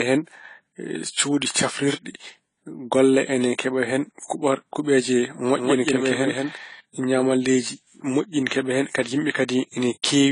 hen. Cuuɗi cafrirɗi, golle ine keɓee hen, kuɓ- kubeeje moƴƴe ine keɓee hen, ñaamalleeji moƴƴi ina keɓee hen. Kadi yimɓe kadi ina keewi.